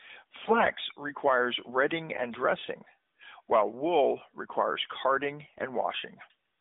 Flax requires retting and dressing, while wool requires carding and washing.